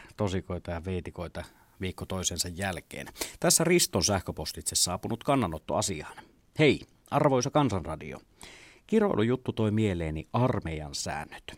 tosikoita ja veitikoita viikko toisensa jälkeen. Tässä Riston sähköpostitse saapunut kannanotto asiaan. Hei, arvoisa kansanradio. Kiroilujuttu toi mieleeni armeijan säännöt.